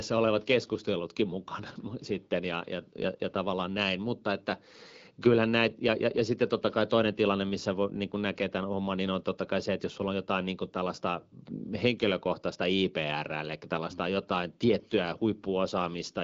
olevat keskustelutkin mukana sitten ja, ja, ja, ja tavallaan näin. Mutta että kyllä näitä, ja, ja, ja sitten totta kai toinen tilanne, missä voi, niin kuin näkee tämän homman, niin on totta kai se, että jos sulla on jotain niin kuin tällaista henkilökohtaista IPR, eli tällaista jotain tiettyä huippuosaamista,